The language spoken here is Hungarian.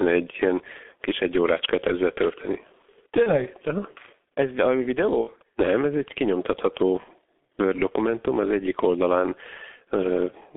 egy ilyen kis egy órácskát ezzel tölteni. Tényleg? Aha. Ez ami videó? Nem, ez egy kinyomtatható Word dokumentum. Az egyik oldalán ö,